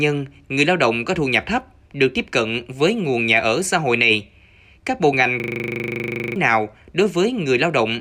nhân, người lao động có thu nhập thấp được tiếp cận với nguồn nhà ở xã hội này? Các bộ ngành nào đối với người lao động?